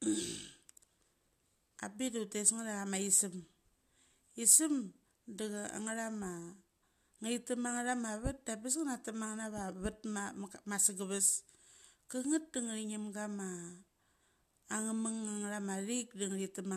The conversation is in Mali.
a bik da uttes nget ia ama isem. Isem da cha a ngatha ma ngathi them ma nge tha ma vet, da nga bes nga na tem ma nga na ma vet ma maka ma sagaves. Changet da nga thingim ghama angemeng a ngetha ma thik, da nga thi tema